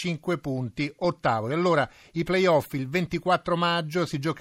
punti, ottavo. E allora i playoff il 24 maggio si giocherà